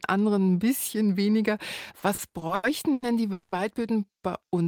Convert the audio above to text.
anderen ein bisschen weniger. Was bräuchten denn die Waldböden bei